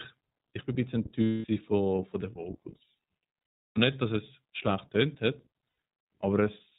ich bin ein bisschen enttäuscht von, von den Vocals. nicht, dass es schlecht tönt hat, aber